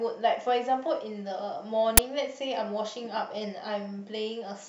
mood like for example in the morning let's say I'm washing up and I'm playing a